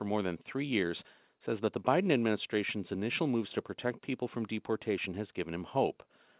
more than three years says that the Biden administration's initial moves to protect people from deportation has given him hope.